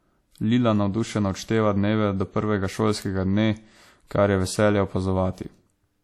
Lila navdušeno odšteva dneve do prvega šolskega dne, kar je veselje opazovati.